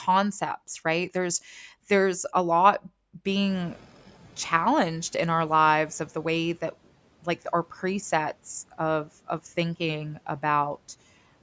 concepts right there's there's a lot being challenged in our lives of the way that like our presets of of thinking about